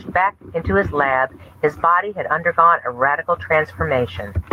back into his lab, his body had undergone a radical transformation.